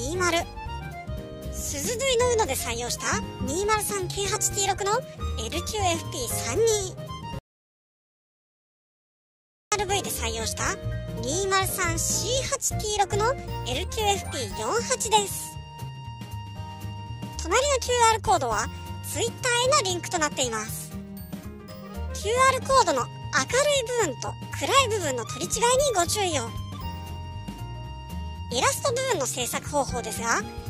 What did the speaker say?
PSSOP20 鈴縫いのうので採用した 203K8T6 の LQFP32 32RV で採用した 203C8T6 の LQFP48 です隣の QR コードは Twitter へのリンクとなっています QR コードの明るい部分と暗い部分の取り違いにご注意をイラスト部分の制作方法ですが